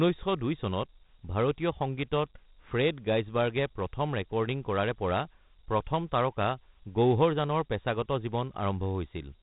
১৯০২ চনত ভাৰতীয় সংগীতত ফ্ৰেড গাইচবাৰ্গে প্ৰথম ৰেকৰ্ডিং কৰাৰে পৰা, প্ৰথম তাৰকা গৌহৰ জানৰ পেচাগত জীৱন আৰম্ভ হৈছিল।